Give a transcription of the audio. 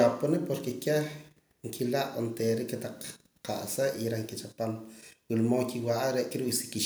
kiroopana porque keh nqilaa' oontera kotaq qa'sa y reh nkichapaam wula mood nkiwa'a re'qa ru sa